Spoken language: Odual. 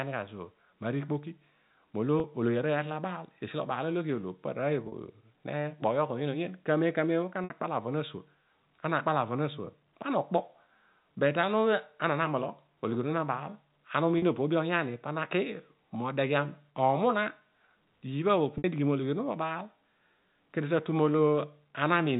ani gha zoor mikpoki molo ologhi arooy atol abaal ebaal ologhi olo po arooy o nekpoiyogh oyen oyen kamen kamem kana na kpal avo onuma asua pana okpo but ana na mologh ologhi onuma nabaal umiin obeebi oyani pana ki modeghian omuna iibha bho panedighi mologhi ezira mobaal kedio tatu molo ana miin